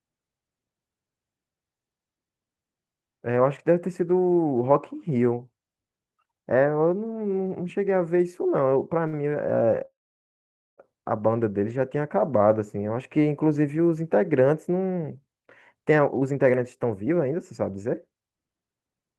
É, eu acho que deve ter sido o Rock in Rio. É, eu não, não não cheguei a ver isso não. Eu, pra mim, é, a banda dele já tinha acabado, assim. Eu acho que, inclusive, os integrantes não... Tem, a- os integrantes estão vivos ainda, você sabe dizer?